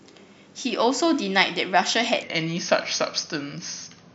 he also denied that Russia had any such substance